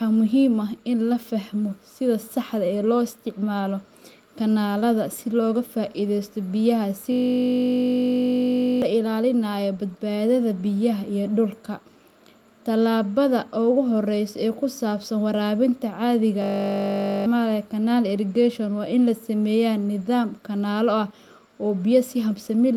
waxaa muhiim ah in la fahmo sida saxda ah ee loo isticmaalo kanaallada si looga faa’ideysto biyaha si la ilaalinayo badbaadada biyaha iyo dhulka. Tallaabada ugu horreysa ee ku saabsan waraabinta adhiga isticmaalayo canal irrigation waa in la sameeyo nidaam kanaallo ah oo biyaha si habsami